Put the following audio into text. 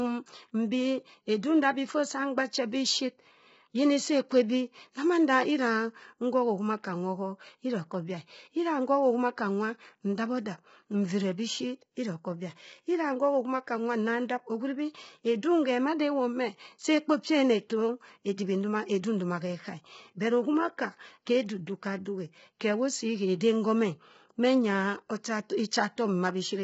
mbi etung nda before nda mgba che bishit yina si ekwe ebi ha manda iwura nhokhi okhinoka nwa ọghọkh iwura oko byia e. Iwura nkhoshi okhohi okhimaka nwa, ndap ọdap. Imffruẹ bishit. Ira oko obijia e. ira nkhohi okhimaka nwa. nna. ndap ohuribi edung ghẹ mada ewop mẹ cha ekpo pyẹ enetong edibhi ndoma. edung ndoma khẹ egha e. But okhimaka, khe oduk duk kha dughẹ. Ghẹ wosii ghe ede nhami e. manya ochatọk, ichatomi ma bishit ẹ.